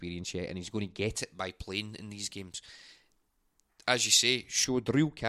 experience yet, and he's going to get it by playing in these games. As you say, showed real